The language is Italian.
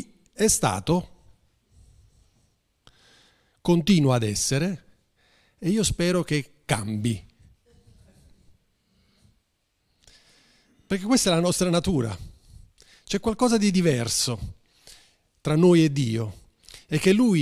è stato, continua ad essere e io spero che cambi. Perché questa è la nostra natura. C'è qualcosa di diverso tra noi e Dio e che Lui,